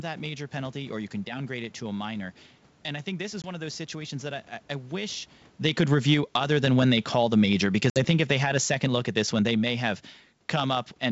that major penalty or you can downgrade it to a minor. And I think this is of those situations that I, I wish they could review other than when they call the major, because think if they had a second look at this one, they may have come up and